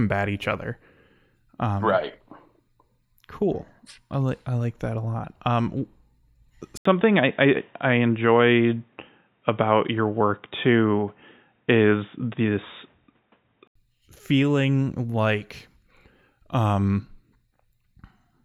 combat each other um, right cool I, li- I like that a lot um, something I, I, I enjoyed about your work too is this feeling like um